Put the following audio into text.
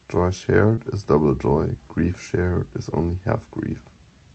Joy shared is double joy; grief shared is only half grief.